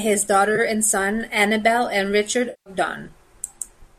his daughter and son, Annabel and Richard Ogdon.